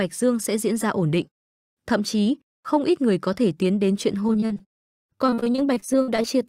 Bạch Dương sẽ diễn ra ổn định thậm chí không ít người có thể tiến đến chuyện hôn nhân. Còn với những Bạch Dương đã chia